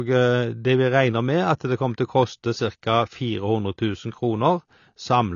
Og det vi regner med, at det kommer til å koste cirka fire hundre tusen kroner samlet.